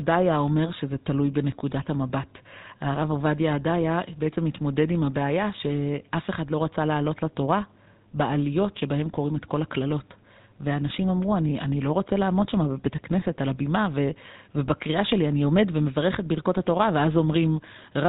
עדיה אומר שזה תלוי בנקודת המבט. הרב עובדיה עדיה בעצם מתמודד עם הבעיה שאף אחד לא רצה לעלות לתורה בעליות שבהם קוראים את כל הקללות. ואנשים אמרו, אני, אני לא רוצה לעמוד שם בבית הכנסת על הבימה, ו, ובקריאה שלי אני עומד ומברך את ברכות התורה, ואז אומרים,